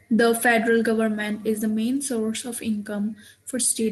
The federal government is the main source of income for state